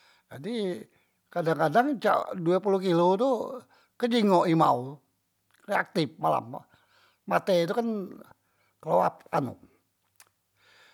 jadi kadang- kadang jak due poloh kilo tu kejingok imau tu, kan aktip malam a, mate e tu kan kelap anu